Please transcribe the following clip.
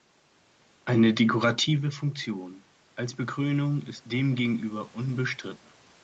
Eine dekorative Funktion als Bekrönung ist demgegenüber unbestritten.